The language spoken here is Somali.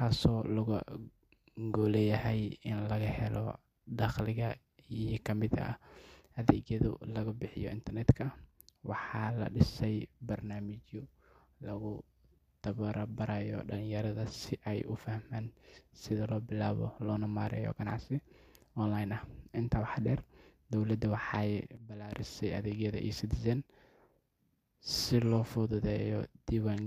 kaasoo looga golleeyahay in laga helo dakhliga ka yimaada adeegyada lagu iibiyo internetka. Waxaa la dhisay barnaamijyo lagu tababarayo dhallinyarada si ay u fahmaan sida loo bilaabo loona maareeyo ganacsi online ah. Intaa waxaa dheer, dowladda waxay ballaarisay adeegyada eCitizen si loo fududeeyo